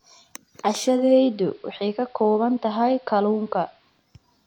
Cashadeydu waxay ka kooban tahay kalluunka.